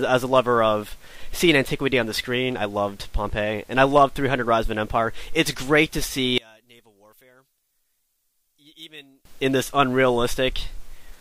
as, as, a lover of seeing antiquity on the screen, I loved Pompeii, and I loved 300 Rise of an Empire. It's great to see uh, naval warfare, even in this unrealistic